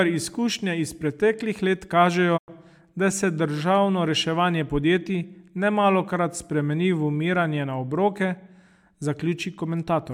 izkušnje iz preteklih let kažejo, da se državno reševanje podjetij nemalokrat spremeni v umiranje na obroke, zaključi komentatorka.